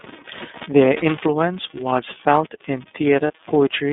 Their influence was felt in theatre, poetry,